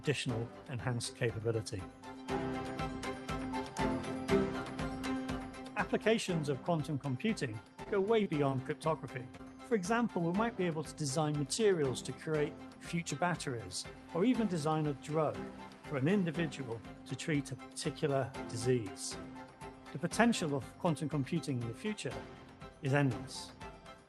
additional enhanced capability. Applications of quantum computing go way beyond cryptography. For example, we might be able to design materials to create future batteries, or even design a drug for an individual to treat a particular disease. The potential of quantum computing in the future is endless.